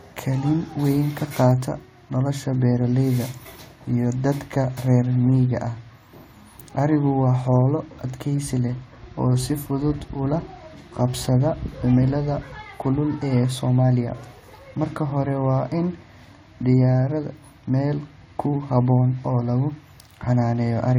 kaalin weyn ka qaata nolosha beeraleyda iyo dadka reer miyiga. Arigu waa xoolo adkaysi leh oo si fudud ula qabsada cimilada kulul ee Soomaaliya. Marka hore, waa in la diyaariyaa meel ku habboon oo lagu xannaaneeyo